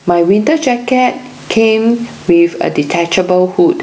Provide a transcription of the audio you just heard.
my winter jacket came with a detachable hood